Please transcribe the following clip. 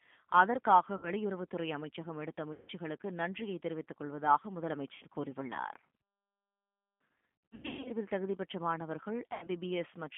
அதற்காக வெளியுறவுத்துறை அமைச்சகம் எடுத்த முயற்சிகளுக்கு நன்றியை தெரிவித்துக் கொள்வதாக முதலமைச்சர் கூறியுள்ளார் நீட் தேர்வில் தகுதி பெற்ற மாணவர்கள் எம்பிபிஎஸ் மற்றும்